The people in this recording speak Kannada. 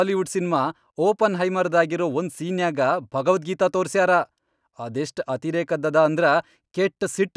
ಹಾಲಿವುಡ್ ಸಿನ್ಮಾ "ಒಪೆನ್ಹೈಮರ್"ದಾಗಿರೋ ಒಂದ್ ಸೀನ್ನ್ಯಾಗ ಭಗವದ್ಗೀತಾ ತೋರ್ಸ್ಯಾರ.. ಅದೆಷ್ಟ್ ಅತಿರೇಕದ್ದದ ಅಂದ್ರ ಕೆಟ್ಟ ಸಿಟ್